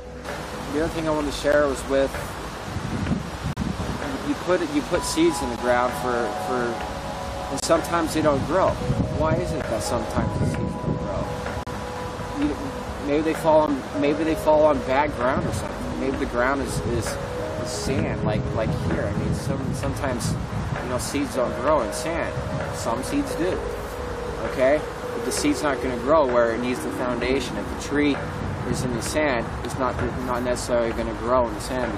The other thing I wanted to share was with you put you put seeds in the ground for for, and sometimes they don't grow. Why is it that sometimes the seeds don't grow? You, maybe they fall on maybe they fall on bad ground or something. Maybe the ground is is, is sand, like like here. I mean, some sometimes you know seeds don't grow in sand. Some seeds do. Okay, but the seed's not going to grow where it needs the foundation. If the tree is in the sand, it's not not necessarily going to grow in the sand